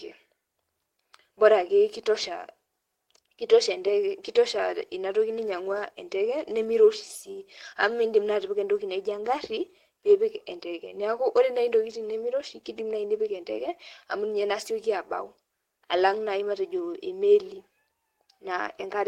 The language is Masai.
Bora ake ki tosha inatoki ninyang'ua enteke, nimiroshi si. Amu midim naa atipika entoki naijo egarri, pipik enteke. Neeku ore ntokiting nimiroshi kidim nai nipik enteke, amu ninye nasioki abau alang nai matejo emeli na enkare